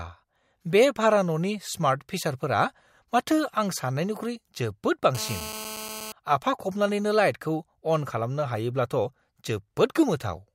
बे भारा न'नि स्मार्ट फिचारफोरा माथो आं सान्नायनिख्रुइ जोबोद बांसिन। आफा खबनानैनो लाइटखौ अन खालामनो हायोब्लाथ' जोबोद गोमोथाव।